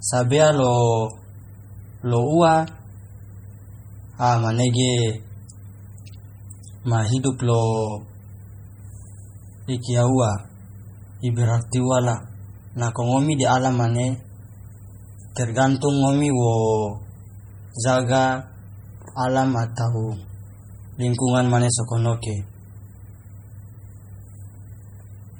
sabea lo lo uwa a manege ma hidup lo ikia uwa iberarti uwa la nako ngomi de alam mane tergantung ngomi wo jaga alam atau lingkungan mane sokonoke.